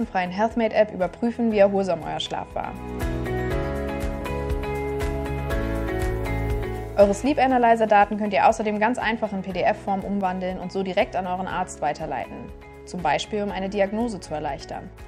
kostenfreien HealthMate-App überprüfen, wie erholsam euer Schlaf war. Eure Sleep Analyzer-Daten könnt ihr außerdem ganz einfach in PDF-Form umwandeln und so direkt an euren Arzt weiterleiten. Zum Beispiel, um eine Diagnose zu erleichtern.